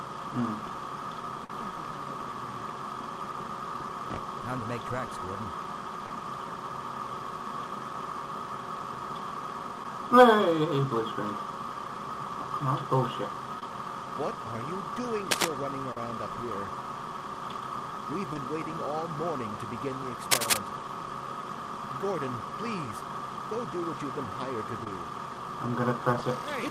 make tracks, Gordon. Hey, blue screen. Come on, bullshit. Oh, what are you doing still running around up here? We've been waiting all morning to begin the experiment. Gordon, please, go do what you've been hired to do. I'm gonna press it. Hey,